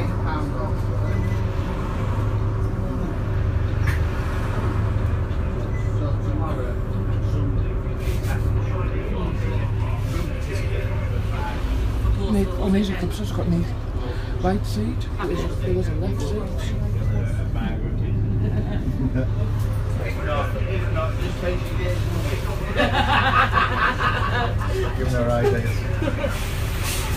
Make, or oh, maybe the press got me right seat, it was, a left seat. Give them a ride, I guess.